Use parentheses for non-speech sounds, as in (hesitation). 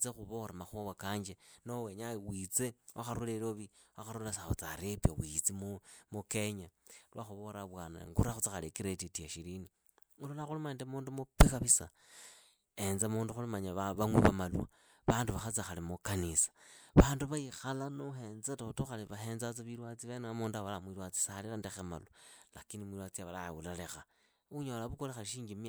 khuvore makhuva kanje. noho wenyaa witse. niwakharula ilovi. wakharuka sauthi arapia witsi mu kenya, lwakhuvoraa vwana ngurekhutsa khali ikretiti ya shilini, ulola khuli ndi mundu mupi kapisa. Henza mundu khuli manya vang'wi va malwa, vandu vakhatsakhu muukanisa, vandu vahikhala nuuhenza toto khali vahenzatsa mwirwatsi vene a mundu avola. mwirwatsi salile ndekhe malwa, lakini mwirwatsi avola (hesitation) ularekha. unyola avukule khali shilingi mia